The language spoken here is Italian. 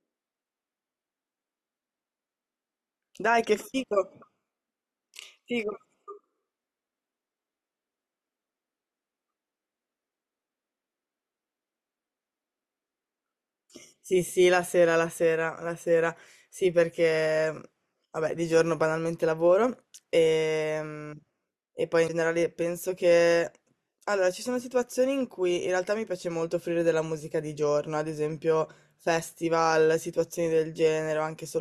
Dai, che figo! Figo. Sì, sì, la sera, la sera, la sera. Sì, perché, vabbè, di giorno banalmente lavoro e, e poi generale penso che... Allora, ci sono situazioni in cui in realtà mi piace molto offrire della musica di giorno, ad esempio festival, situazioni del genere, o anche solo